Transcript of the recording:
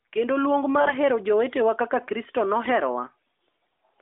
Kendo luong mar hero jowetewa kaka Kristo noherowa.